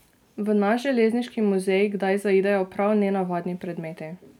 V naš železniški muzej kdaj zaidejo prav nenavadni predmeti.